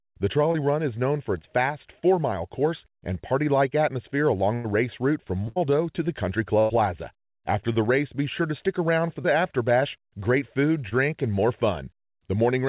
The Trolley Run is known for its fast, four mile course and party like atmosphere along the race route from Waldo to the Country Club Plaza. After the race, be sure to stick around for the after bash, great food, drink, and more fun. The morning